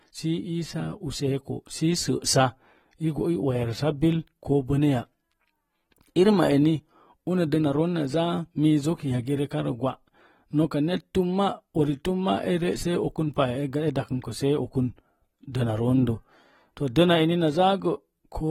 sə i iisa useko səi səsa səiwerəsa bilkobənaya irin mari eni dəna roon na zaa miizok yage rekarə gwa’ noka net tumbna uri tumma e le'see okunpa e dakənkə see okən dənna roondə to dənna ena na zaa gəko